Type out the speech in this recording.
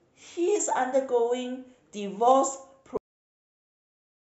he is undergoing divorce